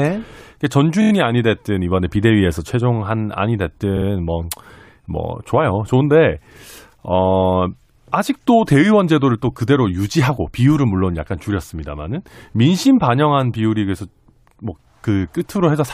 네. 전준이 아니 됐든 이번에 비대위에서 최종한 아니 됐든 뭐뭐 뭐 좋아요. 좋은데 어 아직도 대의원 제도를 또 그대로 유지하고 비율은 물론 약간 줄였습니다만은 민심 반영한 비율이 그래서 뭐 그 끝으로 해서